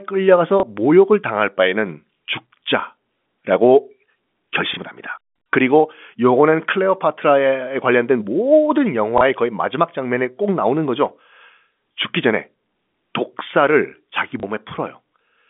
끌려가서 모욕을 당할 바에는 죽자라고 결심을 합니다. 그리고 요거는 클레오파트라에 관련된 모든 영화의 거의 마지막 장면에 꼭 나오는 거죠. 죽기 전에 독사를 자기 몸에 풀어요.